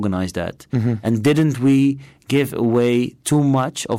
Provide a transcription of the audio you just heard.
organize that? Mm-hmm. And didn't we give away too much of